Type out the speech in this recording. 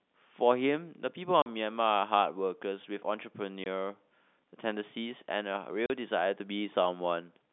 for him the people of Myanmar are hard workers with entrepreneurial tendencies and a real desire to be someone